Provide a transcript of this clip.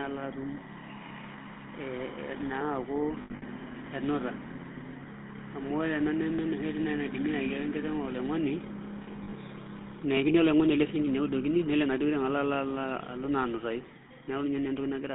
atum ee naa aaku enuta amu ore ena neme enoshi oitoi nai nayakini enkiteng' oloing'oni nelo naa enaduo kiteng' alo naa anutayu neeku naa ina nagira